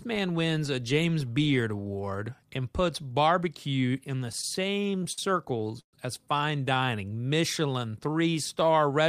man wins a James Beard Award and puts barbecue in the same circles as fine dining, Michelin three star